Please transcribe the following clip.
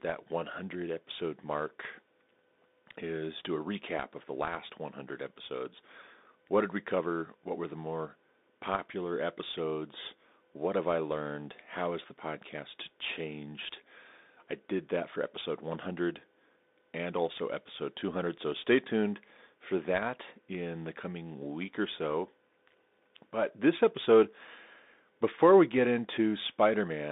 that 100 episode mark is do a recap of the last 100 episodes. What did we cover? What were the more popular episodes? What have I learned? How has the podcast changed? I did that for episode 100 and also episode 200. So stay tuned for that in the coming week or so. But this episode, before we get into Spider Man,